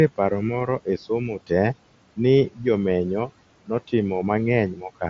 paro moro e somo te ni jomenyo notimo mang'eny mokalo